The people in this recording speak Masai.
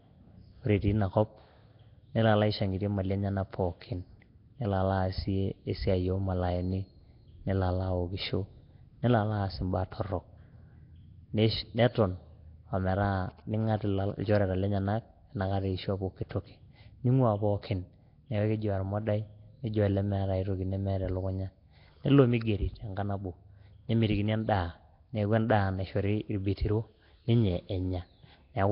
Ore etii ina kop nelo alo aishang'itie mali enyenak pookin, nelo alo aasie easia o malayani, nelo alo awokisho, nelo alo aas imbaa torok, neton ometaa ning'at ilchoreta lenyenak inakata eishua pookin toki. Ning'ua pookin, neeku eji ormodai neji olemeeta ai toki nemeeta elukunya . Nelo migeri tenkang' nabo nemitikini endaa, neeku endaa naishori irbitiro ninye enya neeku